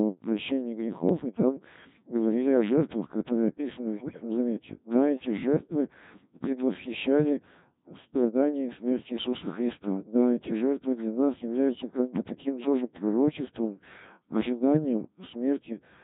прощении грехов, и там говорили о жертвах, которые описаны в Ветхом Завете. Да, эти жертвы предвосхищали страдания и смерть Иисуса Христа. Да, эти жертвы для нас являются как бы таким тоже пророчеством, ожиданием смерти Христа